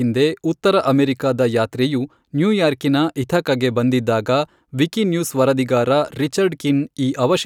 ಹಿಂದೆ ಉತ್ತರ ಅಮೆರಿಕದ ಯಾತ್ರೆಯು ನ್ಯೂಯಾರ್ಕಿನ ಇಥಕಗೆ ಬಂದಿದ್ದಾಗ ವಿಕಿನ್ಯೂಸ್ ವರದಿಗಾರ ರಿಚರ್ಡ್ ಕಿನ್ ಈ